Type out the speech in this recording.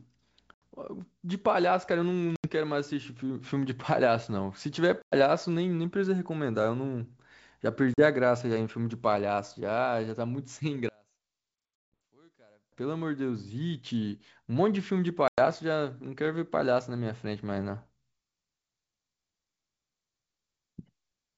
De palhaço, cara, eu não, não quero mais assistir fi- filme de palhaço, não. Se tiver palhaço, nem, nem precisa recomendar. Eu não. Já perdi a graça já em filme de palhaço. Já, já tá muito sem graça. Foi, cara, pelo amor de Deus, It, um monte de filme de palhaço, já não quero ver palhaço na minha frente mais, não.